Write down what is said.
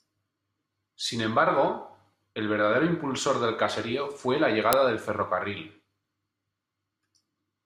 Sin embargo, el verdadero impulsor del caserío fue la llegada del ferrocarril.